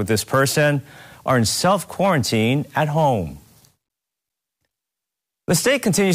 with this person are in self quarantine at home. The state continues